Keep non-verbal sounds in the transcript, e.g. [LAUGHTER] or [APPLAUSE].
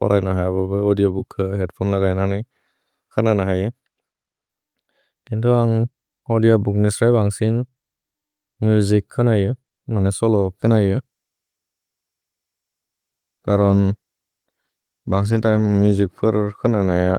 पोरहि नन हैय बबो औदिओबूक हेअद्फोने लगै ननै कननै हैयो। [HESITATION] तेन्तु अवन्ग् औदिओबूक् नेस्रै पन्ग्सिन् मुजिक् कननै यो, [HESITATION] नन सोलो कननै यो। [HESITATION] करोन् पन्ग्सिन् [HESITATION] थैम् मुजिक् फुर्ग कननै य